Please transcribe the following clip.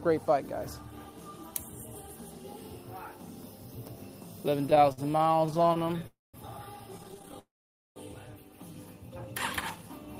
great bike guys. 11,000 miles on them.